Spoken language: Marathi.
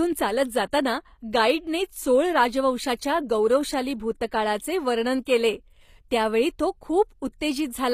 चालत जाताना गाईडने चोळ राजवंशाच्या गौरवशाली भूतकाळाचे वर्णन केले त्यावेळी तो खूप उत्तेजित झाला